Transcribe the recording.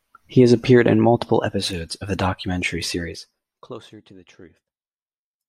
He has appeared in multiple episodes of the documentary series Closer to Truth.